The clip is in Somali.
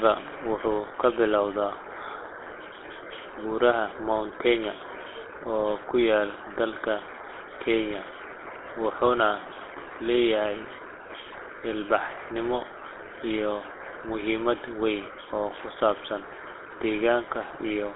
wuxuu ka bilaabmaa buuraha Mount Kenya oo ku yaalla dalka Kenya, wuxuuna leeyahay ilbaxnimo iyo muhiimad weyn oo ku saabsan deegaanka iyo